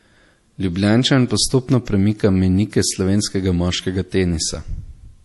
Ljubljančan postopno premika mejnike slovenskega moškega tenisa.